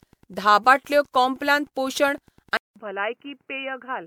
धा बाटल्यो कॉम्प्लान पोशण आनी भलायकी पेय घाल.